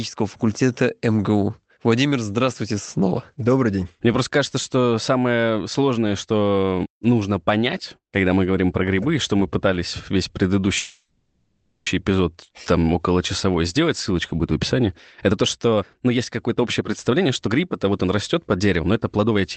факультета МГУ. Владимир, здравствуйте снова. Добрый день. Мне просто кажется, что самое сложное, что нужно понять, когда мы говорим про грибы, что мы пытались весь предыдущий эпизод, там, около часовой сделать, ссылочка будет в описании, это то, что, ну, есть какое-то общее представление, что гриб, это вот он растет под деревом, но это плодовое